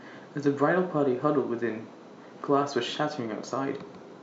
as the bridal party huddled within glass was shattering outside